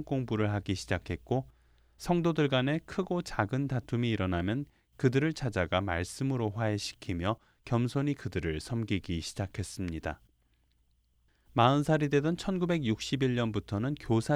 공부를 하기 시작했고 성도들 간에 크고 작은 다툼이 일어나면 그들을 찾아가 말씀으로 화해시키며 겸손히 그들을 섬기기 시작했습니다. 40살이 되던 1961년부터는 교사직을